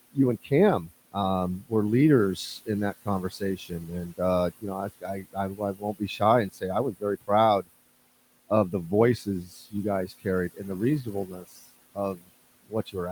you and Cam um, were leaders in that conversation, and uh, you know, I, I I won't be shy and say I was very proud of the voices you guys carried and the reasonableness of what you were asking